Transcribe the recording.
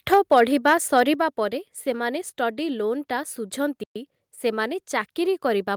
ପାଠ ପଢ଼ିବା ସରିବା ପରେ ସେମାନେ ଷ୍ଟଡି ଲୋନ୍‌ଟା ଶୁଝନ୍ତି ସେମାନେ ଚାକିରୀ କରିବା